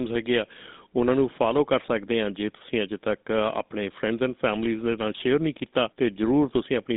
ਹੈਗੇ ਆ ਉਹਨਾਂ ਨੂੰ ਫਾਲੋ ਕਰ ਸਕਦੇ ਆ ਜੇ ਤੁਸੀਂ ਅਜੇ ਤੱਕ ਆਪਣੇ ਫਰੈਂਡਸ ਐਂਡ ਫੈਮਲੀਜ਼ ਦੇ ਨਾਲ ਸ਼ੇਅਰ ਨਹੀਂ ਕੀਤਾ ਤੇ ਜਰੂਰ ਤੁਸੀਂ ਆਪਣੀ